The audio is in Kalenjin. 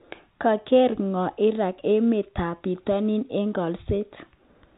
Kager'ngog Iran emet tab Bitonin eng ngo'lset.